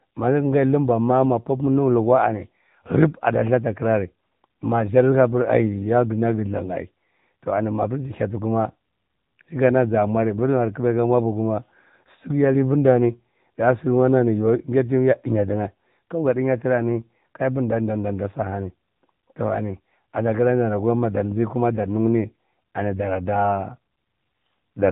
mazn gai thmbama ani mag pwapu malukwa ani thlb ani atakra ri ma ɗzar atapr ayya gna gthan ai apr zhyati kuma shikenan za mwari vr ni may knbbai aka mwapul kuma sucyali nɗani ga siwanani ngyar tini ya ɗnya tnae ga ɗinyatrani kapr nda ndan nɗa ahanini maɗarnzi kuma madar muni ani ɗanɗa